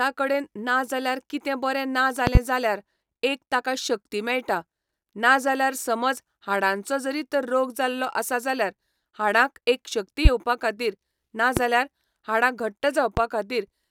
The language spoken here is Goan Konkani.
कडेन ना जाल्यार कितें बरें ना जालें जाल्यार एक ताका शक्ती मेळटा, ना जाल्यार समज हाडांचो जरी तर रोग जाल्लो आसा जाल्यार हाडांक एक शक्ती येवपा खातीर ना जाल्यार हाडां घट्ट जावपा खातीर